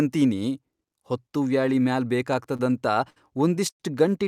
ಅಂತೀನಿ ಹೊತ್ತುವ್ಯಾಳಿ ಮ್ಯಾಲ್ ಬೇಕಾಗ್ತದಂತ ಒಂದಿಷ್ಟ್